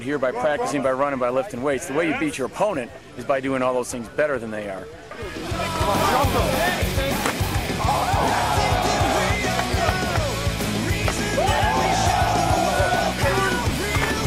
here, by practicing, by running, by lifting weights. The way you beat your opponent is by doing all those things better than they are.